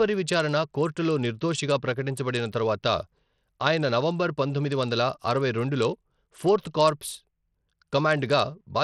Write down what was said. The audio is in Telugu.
విచారణ కోర్టులో నిర్దోషిగా ప్రకటించబడిన తరువాత, ఆయన నవంబర్ పంతొమ్మిది వందల అరవై రెండులో ఫోర్త్ కార్ప్స్ కమాండ్గా